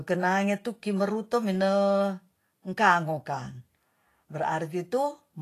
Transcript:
lakenangitu kimeruto min engkangoka berarti tu